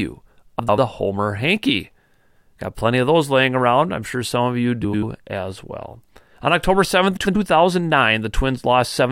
of the Homer Hanky. Got plenty of those laying around. I'm sure some of you do as well. On October 7th, in 2009, the Twins lost 7